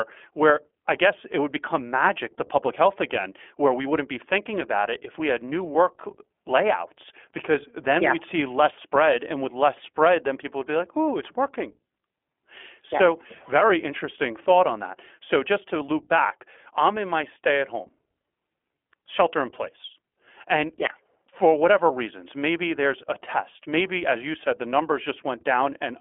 where I guess it would become magic, the public health again, where we wouldn't be thinking about it if we had new work layouts, because then yeah. we'd see less spread. And with less spread, then people would be like, oh, it's working. So, yeah. very interesting thought on that. So, just to loop back, I'm in my stay at home, shelter in place. And yeah for whatever reasons. Maybe there's a test. Maybe, as you said, the numbers just went down. And